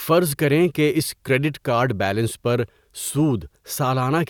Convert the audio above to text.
فرض کریں کہ اس کریڈٹ کارڈ بیلنس پر سود سالانہ